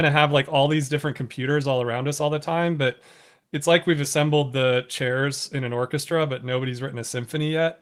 of have like all these different computers all around us all the time, but it's like we've assembled the chairs in an orchestra, but nobody's written a symphony yet.